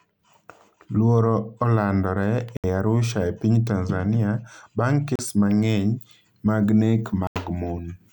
Luoro olandore e Arusha e piny Tanzania bang' kes mang'eny mag nek mag mon